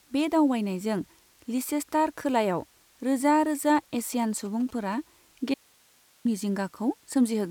बे दावबायनायजों लिसेस्टार खोलायाव रोजा रोजा एसियान सुबंफोरा गावनि जिंगाखौ सोमजिहोगोन